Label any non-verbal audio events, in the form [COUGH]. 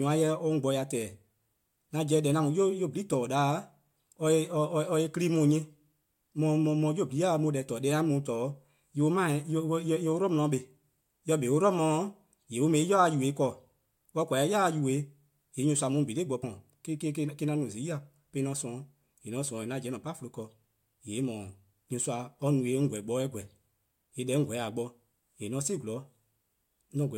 nyor+-nyor+-a 'jeh or 'ye-uh 'on gbor-dih :tehn-di, 'an 'jeh [HESITATION] deh 'an mu-a 'nynuu: :nyene' :torne 'da [HESITATION] or 'ye-eh 'kpa+ 'on 'nyi, [HESITATION] 'on 'ye 'nynuu: :nyene' deh :torne, deh+-a 'jeh 'an mu-a :torne' en 'ye 'de on [HESITATION] 'dlu 'di kpa, :mor eh kpa 'de on 'dlu 'di, :yee' an mu-eh 'yi yubo-eh :korn, :mor on :korn eh-' 'yi yubo-eh, :yee' nyorsoa-a mu 'on :bhorlie' bo :po, mor-:, [HESITATION] 'an no :zi 'de 'an :sorn, 'de jorwor: 'an pobo 'o 'an 'chlee-deh ken, :yee' eh :mor nyorsoa no-eh 'on :gweh bor 'weh :weh, :yee' deh 'on :gweh-a gbor :yee' :mor 'on 'si 'zorn, :mor 'on